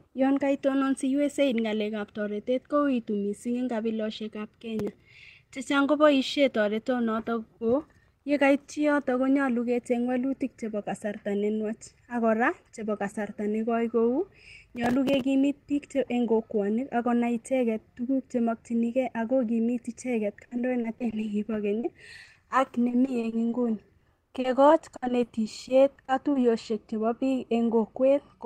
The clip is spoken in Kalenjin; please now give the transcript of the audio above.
Yon kaitonon USAID ng'alekab toretoshek kouitu mising' eng' kabiloshek ab Kenya chechang' koboishe toretonoto ko yekaityi yoto konyoru kecheny wolutik chebo kasarta nenwach akora chebo kasarta negoi kou nyalu kekimit biik eng' kokwonik akonai icheget tuguk chemokchinigei akokimit icheget kandoinatet nekibo keny ak nemi eng' inguni kekoch kanetishet katuyoshek chebo biok eng' kokwet